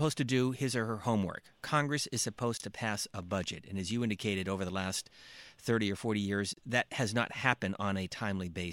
supposed to do his or her homework. Congress is supposed to pass a budget, and as you indicated, over the last 30 or 40 years, that has not happened on a timely